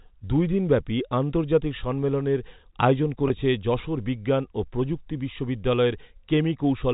দুই দিনব্যাপী আন্তর্জাতিক সম্মেলনের আয়োজন করেছে যশোর বিজ্ঞান ও প্রযুক্তি বিশ্ববিদ্যালয়ের কেমিকৌশল